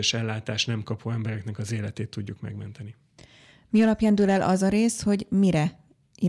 és ellátás nem kapó embereknek az életét tudjuk megmenteni. Mi alapján dől el az a rész, hogy mire